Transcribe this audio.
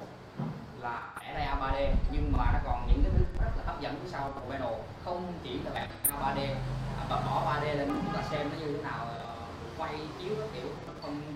là vẽ layout 3D nhưng mà nó còn những cái thứ khác rất là hấp dẫn phía sau pro không chỉ là vẽ layout 3D và bỏ 3D lên chúng ta xem nó như thế nào à, quay chiếu các kiểu nó không